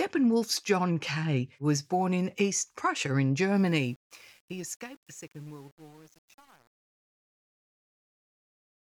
Steppenwolf's John Kay was born in East Prussia in Germany. He escaped the Second World War as a child and fled with his mother to Canada